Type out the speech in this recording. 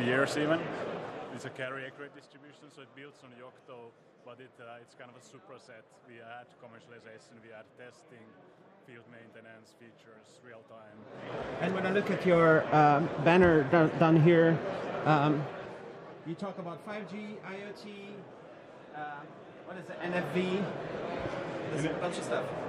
years even. It's a carrier grade distribution, so it builds on Yocto, but it, uh, it's kind of a superset. We add commercialization, we add testing, field maintenance features, real time. And when I look at your um, banner down here, um, you talk about 5G, IoT, um, what is it, NFV? There's a bunch of stuff.